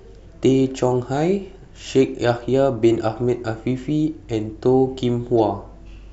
Tay Chong Hai Shaikh Yahya Bin Ahmed Afifi and Toh Kim Hwa